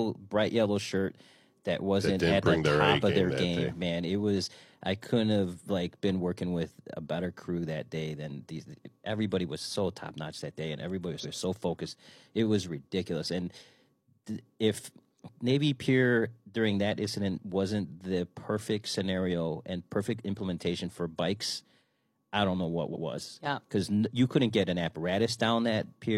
bright yellow shirt that wasn't that at the top of their game. Day. Man, it was I couldn't have like been working with a better crew that day than these. Everybody was so top notch that day, and everybody was so focused. It was ridiculous. And th- if Navy Pier during that incident wasn't the perfect scenario and perfect implementation for bikes. I don't know what was. Yeah. Because n- you couldn't get an apparatus down that